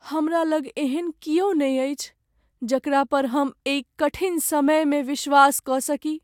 हमरा लग एहन कियो नहि अछि जकरा पर हम एहि कठिन समयमे विश्वास कऽ सकी।